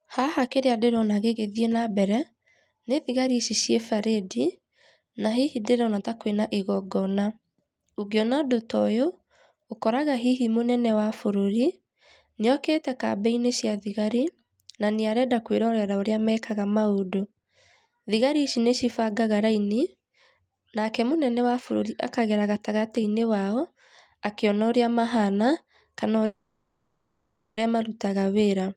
Haha kĩrĩa ndĩrona gĩgĩthiĩ na mbere, nĩ thigari ici ciĩ barĩdi, na hihi ndĩrona ta kwĩna igongona. Ũngĩona ũndũ ta ũyũ, ũkoraga hihi mũnene wa bũrũri, nĩ okĩte kambĩ-inĩ cia thigari, na nĩ arenda kwĩrorera ũrĩa mekaga maũndũ. Thigari ici nĩ cibangaga raini, nake mũnene wa bũrũri akagera gatagatĩ-ini wao, akĩona ũrĩa mahana, kana ũrĩa marutaga wĩra.